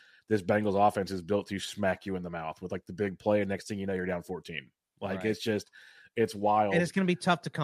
this Bengals offense is built to smack you in the mouth with like the big play, and next thing you know, you're down 14. Like right. it's just it's wild. And it's going to be tough to come